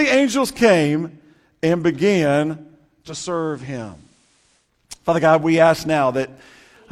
angels came and began to serve him. Father God, we ask now that